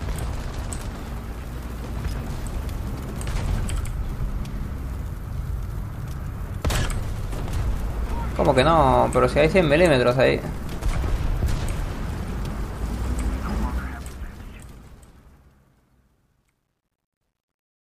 Como que no, pero si hay 100 milímetros ahí.